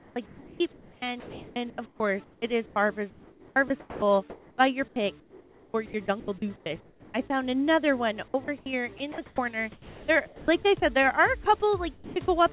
like deep canyon, and of course, it is harvest harvestable by your pick for your dunkle Doofus. I found another one over here in the corner. There, like I said, there are a couple like you could go up